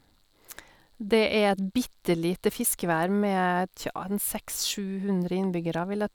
Det er et bitte lite fiskevær med, tja, en seks sju hundre innbyggere, vil jeg